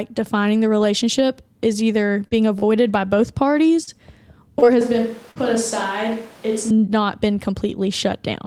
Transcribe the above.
defining the relationship is either being avoided by both parties or has been put aside. It's not been completely shut down,